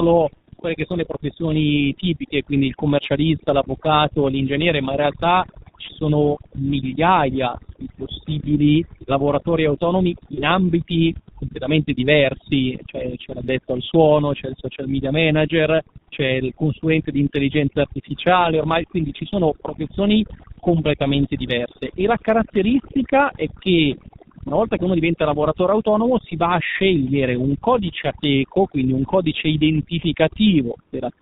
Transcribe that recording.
solo quelle che sono le professioni tipiche, quindi il commercialista, l'avvocato, l'ingegnere, ma in realtà ci sono migliaia di possibili lavoratori autonomi in ambiti completamente diversi, c'è, c'è l'addetto al suono, c'è il social media manager, c'è il consulente di intelligenza artificiale, ormai quindi ci sono professioni completamente diverse e la caratteristica è che una volta che uno diventa lavoratore autonomo si va a scegliere un codice ateco, quindi un codice identificativo